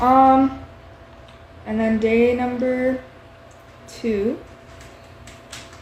Um, and then day number two.